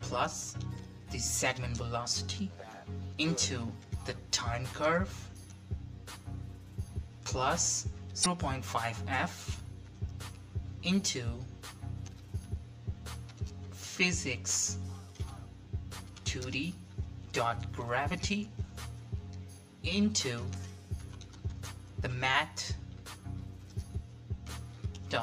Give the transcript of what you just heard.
plus the segment velocity into the time curve plus 0.5f into physics 2d dot gravity into the mat